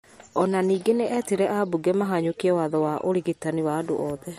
O na ningĩ nĩ etire ambunge mahanyũkie watho wa ũrigitani wa andũ othe.